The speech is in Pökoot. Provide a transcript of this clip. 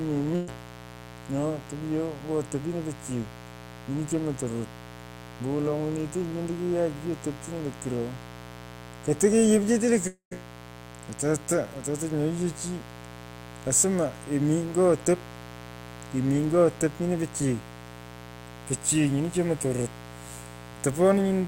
chinyi onyot. nyoo topyoo ng’o otop nyini pichiy nyini chomey tororot. Ambowolo ng’unitenyi lendechi ghaach pich otoptino lokur ooo koto keyighei pichete lokurr. ataa ataa chi nyo yiyei chi pichi lusimu kemi nyo otop. kemi nyo otop nyini pichiy. pichiy jyini chomoi tororot otoponi